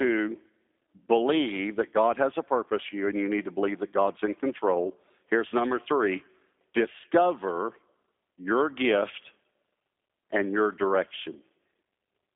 to believe that God has a purpose for you and you need to believe that God's in control. Here's number three discover your gift and your direction.